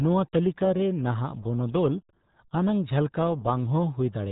ᱱᱚᱣᱟ ᱛᱟᱹᱞᱤᱠᱟ ᱨᱮ ᱱᱟᱦᱟᱜ ᱵᱚᱱᱚᱫᱚᱞ ᱟᱱᱟᱜ ᱡᱷᱟᱞᱠᱟᱣ ᱵᱟᱝᱦᱚᱸ ᱦᱩᱭ